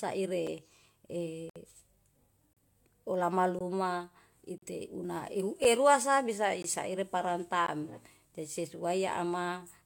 saire e olama luma ite una ehu eruasa bisa isaire i saire paran taem. Jadi seuai ama